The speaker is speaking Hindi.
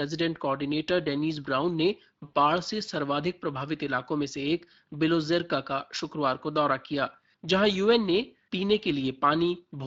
रेजिडेंट कोऑर्डिनेटर डेनिस ब्राउन ने बाढ़ से सर्वाधिक प्रभावित इलाकों में से एक बिलोजेरका का शुक्रवार को दौरा किया जहां यूएन ने पीने के लिए पानी